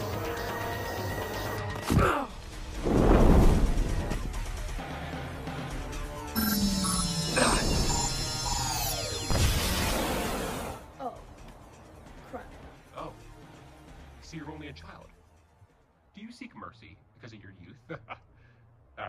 Oh. Crap. Oh. See, you're only a child. Do you seek mercy because of your youth? I